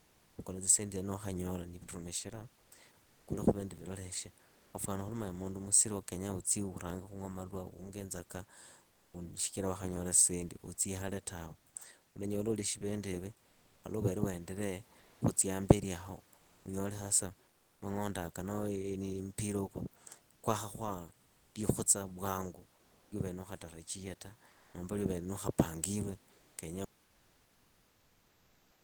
Vukula tsisendi tsienetso ni wakhanyola nuurumikhila. ukulekhu vindu vilolerekhe. Ukhafuana khuli manya mundu musilo noo utsi urange khung'wa malwa ung'wi inzaka. uu shikira waakhanyola sendi utsia ihale tawe. Ulanyola ulekhi vinduivi khali luuvere weenderee khutsia hambeliaho, unyole sasa mang'ondoaka noho mupirauku kwakhakhua likhutsa vwangu liuverenuukhatarachie ta, noomba liuvere nuukhapangirwe kenyaa